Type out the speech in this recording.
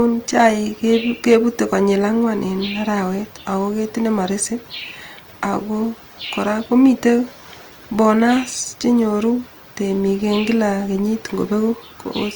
chaik kepute konyil angwan en arawet ako ketit nemaresei ako kora mitei bonus chenyoru temik eng kila kenyit ngobeku